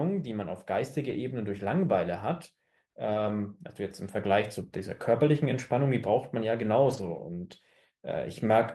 die man auf geistiger Ebene durch Langeweile hat. Ähm, also jetzt im Vergleich zu dieser körperlichen Entspannung, die braucht man ja genauso. Und äh, ich merke